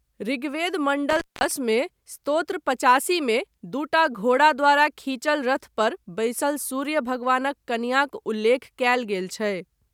ऋग्वेद मण्डल दश मे, स्तोत्र पचासी मे दूटा घोड़ा द्वारा खींचल रथ पर बैसल सूर्य भगवानक कनियाँक उल्लेख कयल गेल छै।